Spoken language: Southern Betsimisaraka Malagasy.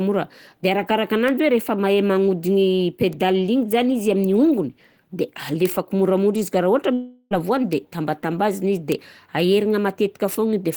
moramora de arakarakananjy hoe rehefa mahay magnodigny pédale igny zany izy amin'ny hongony de alefako moramora izy ka raha ôhatra fahalavoany de tambatambazana izy de aherigna matetika foana de